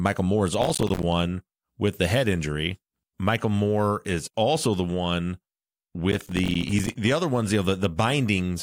Michael Moore is also the one with the head injury Michael Moore is also the one with the he's the other ones you know the, the bindings